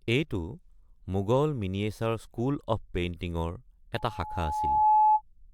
এইটো Mughal miniature school of পেইণ্টিঙ-ৰ এটা শাখা আছিল।